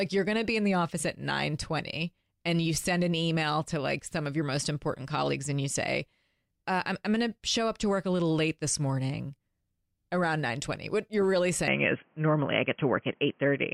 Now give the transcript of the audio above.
Like you're going to be in the office at 9:20 and you send an email to like some of your most important colleagues and you say, uh, I'm, I'm going to show up to work a little late this morning around 9:20. What you're really saying is normally I get to work at 8:30